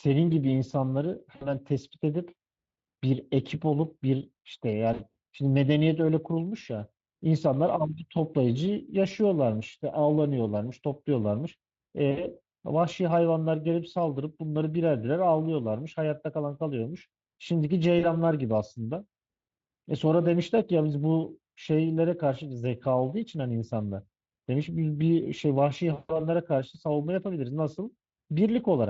senin gibi insanları hemen tespit edip bir ekip olup bir işte yani şimdi medeniyet öyle kurulmuş ya insanlar avcı toplayıcı yaşıyorlarmış işte avlanıyorlarmış topluyorlarmış. E, vahşi hayvanlar gelip saldırıp bunları birer birer avlıyorlarmış hayatta kalan kalıyormuş. Şimdiki ceylanlar gibi aslında. E sonra demişler ki ya biz bu şeylere karşı zeka olduğu için hani insanda. Demiş biz bir şey vahşi hayvanlara karşı savunma yapabiliriz. Nasıl? Birlik olarak.